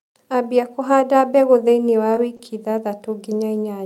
Ambia kũhanda mbegũ thĩini wa wiki ithathatũ nginya inyanya.